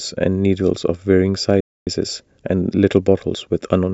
and needles of varying sizes and little bottles with unknown